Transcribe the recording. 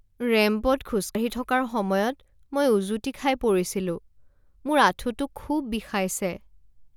ৰেম্পত খোজকাঢ়ি থকাৰ সময়ত মই উজুটি খাই পৰিছিলোঁ। মোৰ আঁঠুটো খুব বিষাইছে।